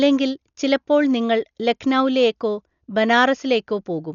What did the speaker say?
അല്ലെങ്കിൽ, ചിലപ്പോൾ നിങ്ങൾ ലഖ്നൗയിലേക്കോ ബനാറസിലേക്കോ പോകും.